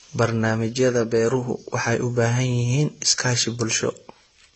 Barnaamijyada beeruhu waxay u baahan yihiin iskaashi bulsho.